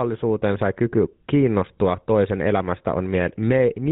rauhallisuutensa ja kyky kiinnostua toisen elämästä on mie- me-